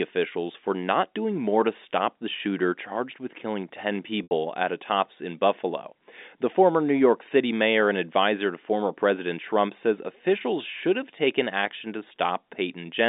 officials for not doing more to stop the shooter charged with killing 10 people at a Tops in Buffalo. The former New York City mayor and advisor to former President Trump says officials should have taken action to stop Payton